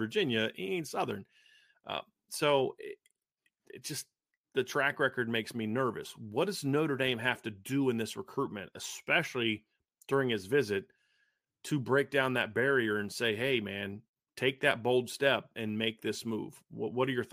Virginia, he ain't southern. Uh, so it, it just the track record makes me nervous. What does Notre Dame have to do in this recruitment, especially during his visit, to break down that barrier and say, hey, man, take that bold step and make this move? What, what are your